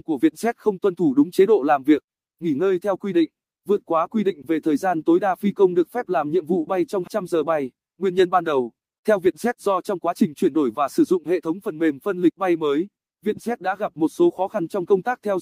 của Xét không tuân thủ đúng chế độ làm việc, nghỉ ngơi theo quy định, vượt quá quy định về thời gian tối đa phi công được phép làm nhiệm vụ bay trong 100 giờ bay. Nguyên nhân ban đầu, theo Xét do trong quá trình chuyển đổi và sử dụng hệ thống phần mềm phân lịch bay mới, Xét đã gặp một số khó khăn trong công tác theo